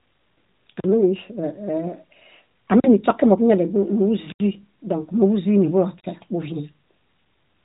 Amini ŝi- e- e- aminiśokembo búñaḃanuḃuzii. Dõk móḃuziimi bulośe, buviẽ.